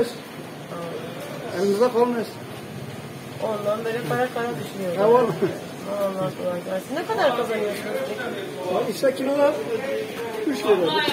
Elimizde kalmaz. Ondan böyle para para düşünüyorum. Ne var? Allah kolay gelsin. Ne kadar kazanıyorsunuz peki? İşte kilolar kuş